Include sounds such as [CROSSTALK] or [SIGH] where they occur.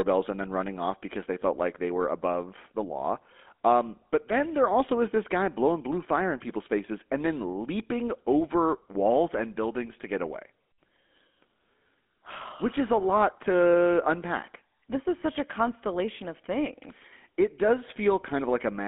doorbells, and then running off because they felt like they were above the law. Um, but then there also is this guy blowing blue fire in people's faces and then leaping over walls and buildings to get away, [SIGHS] which is a lot to unpack. This is such a constellation of things. It does feel kind of like a Mad